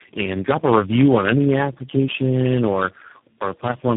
and drop a review on any application or or platform